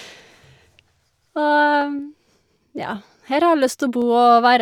Og, ja, her har jeg lyst å bo og være